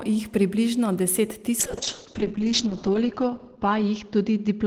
jih približno deset tisoč, približno toliko pa jih tudi